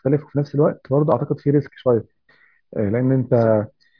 بتختلف وفي نفس الوقت برضه اعتقد في ريسك شويه أه، لان صح انت